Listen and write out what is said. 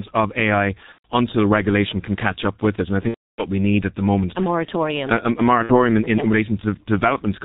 of AI until regulation can catch up with it, and I think what we need at the moment. A moratorium. A, a moratorium in, okay. in, relation to development, because